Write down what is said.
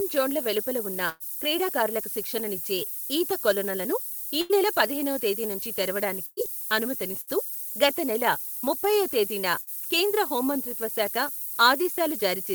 జోన్ల వెలుపల ఉన్న, క్రీడాకారులకు శిక్షణనిచ్చే ఈతకొలనులను ఈనెల పదిహేనవ తేదీ నుంచి తెరవడానికి అనుమతినిస్తూ గతనెల ముప్పైవ తేదీన కేంద్ర హోంమంత్రిత్వ శాఖ ఆదేశాలు జారీ